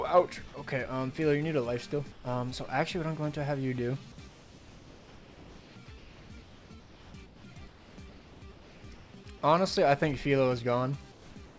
ouch. Okay, um, Philo, you need a life still. Um, so actually what I'm going to have you do... Honestly, I think Philo is gone.